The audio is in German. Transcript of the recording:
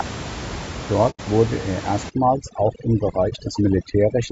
Dort wurde er erstmals auch im Bereich des militärischen